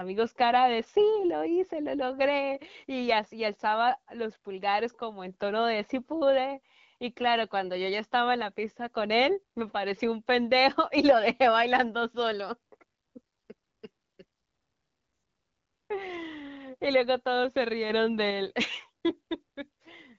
amigos cara de sí, lo hice, lo logré. Y así alzaba los pulgares como en tono de sí pude. Y claro, cuando yo ya estaba en la pista con él, me pareció un pendejo y lo dejé bailando solo. Y luego todos se rieron de él.